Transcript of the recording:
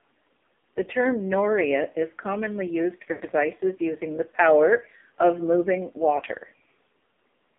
The term noria is commonly used for devices using the power of moving water.